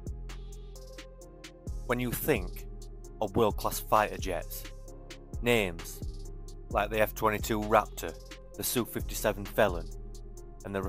when you think of world class fighter jets, names like the F 22 Raptor, the Su 57 Felon, and the